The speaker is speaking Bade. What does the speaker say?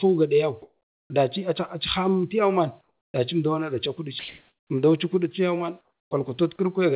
afau gade yau na daci aci hamtuwaumam na daci, dachakudici, əmdau dakudici yauman kwakwatet kiri kwaya